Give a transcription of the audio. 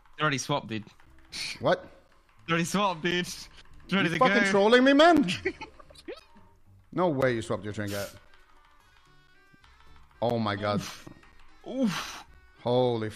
already swapped, dude. What? already swapped, dude. You're ready you fucking go. trolling me, man. no way you swapped your trinket. Oh my god. Oof. Holy